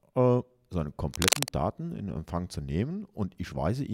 äh, seine kompletten Daten in Empfang zu nehmen und ich weise ihn